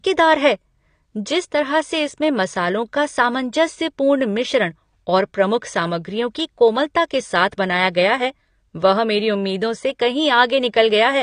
ज़ायकेदार है, जिस तरह से इसमें मसालों का सामंजस्यपूर्ण मिश्रण और प्रमुख सामग्रियों की कोमलता के साथ बनाया गया है, वह मेरी उम्मीदों से कहीं आगे निकल गया